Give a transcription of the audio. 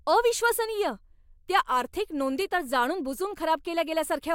अविश्वसनीय! त्या आर्थिक नोंदी तर जाणूनबुजून खराब केल्या गेल्यासारख्या